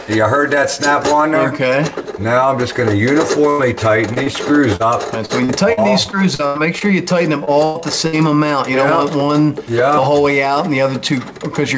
You heard that snap on there? Okay. Now I'm just going to uniformly tighten these screws up. And so when you tighten all. these screws up, make sure you tighten them all at the same amount. You don't want one the whole way out and the other two, because your